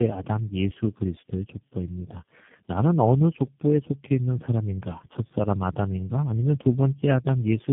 아담 예수 그리스도의 족보입니다. 나는 어느 족보에 속해 있는 사람인가? 첫사람 아담인가? 아니면 두 번째 아담 예수